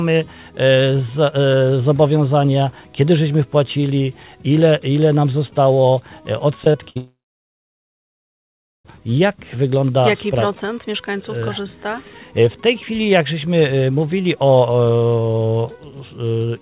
mamy e, zobowiązania, kiedy żeśmy wpłacili, ile, ile nam zostało, odsetki. jak wygląda Jaki procent mieszkańców korzysta? W tej chwili, jak żeśmy mówili o, o